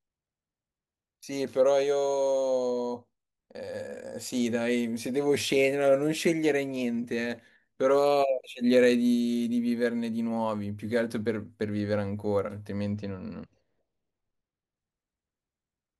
sì, però io eh, sì, dai, se devo scegliere, allora, non sceglierei niente, eh, però sceglierei di, di viverne di nuovi, più che altro per, per vivere ancora, altrimenti non...